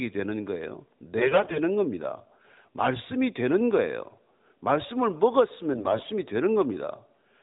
되는 거예요. 내가 되는 겁니다. 말씀이 되는 거예요. 말씀을 먹었으면 말씀이 되는 겁니다.